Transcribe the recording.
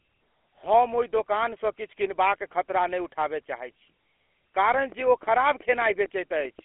हम ओहि दोकानसँ किछु कीनबाक खतरा नहि उठाबय चाहैत छी कारण जे ओ खराब खेनाइ बेचैत अछि।